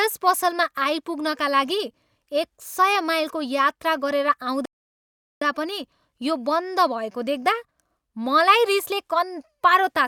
यस पसलमा आइपुग्नका लागि एक सय माइलको यात्रा गरेर आउँदा पनि यो बन्द भएको देख्दा मलाई रिसले कन्पारो